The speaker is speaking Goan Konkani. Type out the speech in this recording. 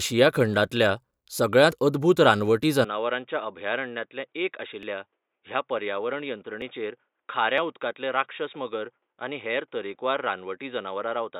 आशिया खंडांतल्या सगळ्यांत अदभूत रानवटी जनावरांच्या अभयारण्यांतलें एक आशिल्ल्या ह्या पर्यावरण यंत्रणेचेर खाऱ्या उदकांतले राक्षस मगर आनी हेर तरेकवार रानवटी जनावरां रावतात.